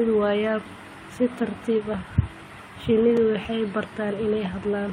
waa yaab. Si tartiib ah, shinnidu waxay bartaan inay hadlaan.